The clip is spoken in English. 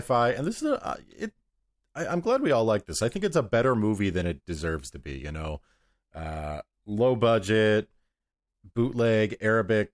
and this is a, it I, am glad we all like this. I think it's a better movie than it deserves to be. You know, uh, low budget, bootleg Arabic